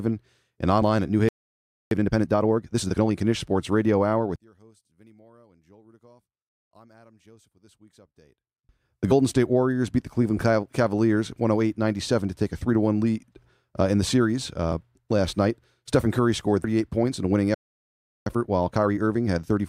Haven, and online at newhavenindependent.org. This is the Cannoli and Knish Sports Radio Hour with your hosts, Vinnie Morrow and Joel Rudikoff. I'm Adam Joseph with this week's update. The Golden State Warriors beat the Cleveland Cavaliers 108 97 to take a 3 1 lead uh, in the series uh, last night. Stephen Curry scored 38 points in a winning effort, while Kyrie Irving had